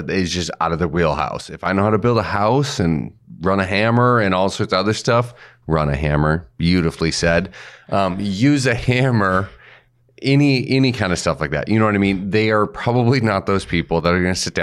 that is just out of their wheelhouse. If I know how to build a house and run a hammer and all sorts of other stuff, run a hammer. Beautifully said. Um, use a hammer. Any any kind of stuff like that. You know what I mean? They are probably not those people that are going to sit down